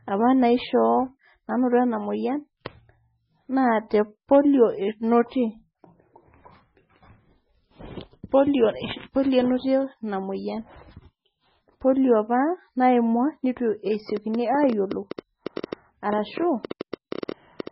apa naishoo , nanoto enamoyian naa tepolio enotie , polio enotie ina moyian . Polio apa naimua neitu esiokini ayiolou arashu